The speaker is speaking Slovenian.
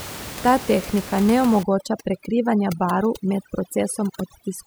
Ta tehnika ne omogoča prekrivanja barv med procesom